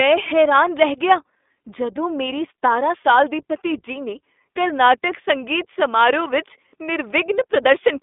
ਮੈਂ ਹੈਰਾਨ ਰਹਿ ਗਿਆ ਜਦੋਂ ਮੇਰੀ ਸਤਾਰਾਂ ਸਾਲ ਦੀ ਭਤੀਜੀ ਨੇ ਕਰਨਾਟਕ ਸੰਗੀਤ ਸਮਾਰੋਹ ਵਿੱਚ ਨਿਰਵਿਘਨ ਪ੍ਰਦਰਸ਼ਨ